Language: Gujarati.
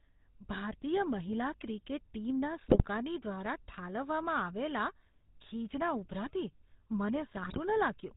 ભારતીય મહિલા ક્રિકેટ ટીમના સુકાની દ્વારા ઠાલવવામાં આવેલા ખીજના ઉભરાથી મને સારું ન લાગ્યું.